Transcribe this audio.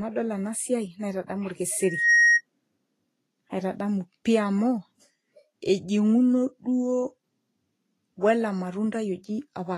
tenadol enasiai, naitadamu orkeseri. Aitadamu pi amu, ejing'uno duo wele matundai oji